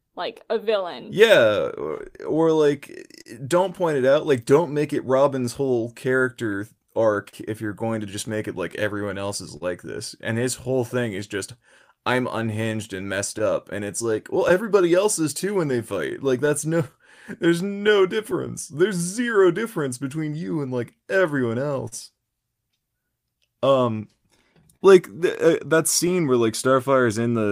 like a villain? Yeah, or, or like don't point it out, like don't make it Robin's whole character arc if you're going to just make it like everyone else is like this. And his whole thing is just I'm unhinged and messed up and it's like, well everybody else is too when they fight. Like that's no there's no difference. There's zero difference between you and like everyone else. Um like th- uh, that scene where like Starfire is in the